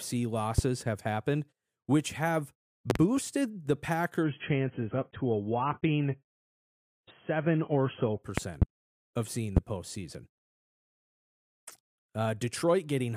losses have happened, which have boosted the Packers' chances up to a whopping seven or so percent of seeing the postseason. Uh, Detroit getting